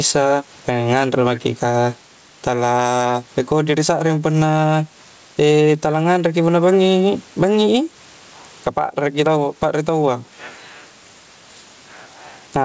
isya, angnganre mki ka tala kodi risakring punna tala nganreki punna bangngi-bangngi i, ka pakre ki pakre tau a,